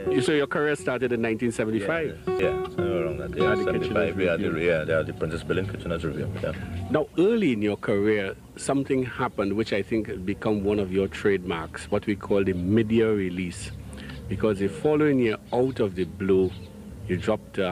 yeah. so? Your career started in 1975. Yeah, yeah. somewhere around that. Yeah, at the yeah, the, Princess Building Kitchener's Revue. Yeah. Now, early in your career, something happened which I think has become one of your trademarks, what we call the media release because the following year, out of the blue, you dropped a